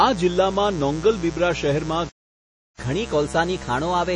આ જિલ્લામાં નોન્ગલબિબ્રા શહેરમાં ઘણી કોલસાની ખાણો આવેલી